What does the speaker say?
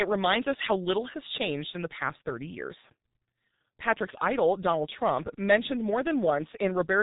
It reminds us how little has changed in the past 30 years. Patrick's idol, Donald Trump, mentioned more than once in Roberto